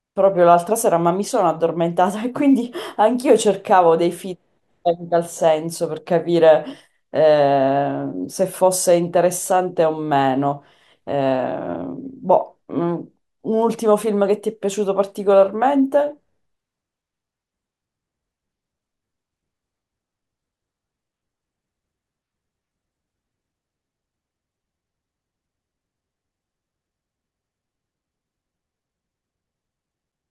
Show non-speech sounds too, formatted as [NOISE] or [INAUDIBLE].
proprio l'altra sera, ma mi sono addormentata [LAUGHS] e quindi anch'io cercavo dei film in tal senso per capire eh, se fosse interessante o meno. Eh, boh, mm, un ultimo film che ti è piaciuto particolarmente?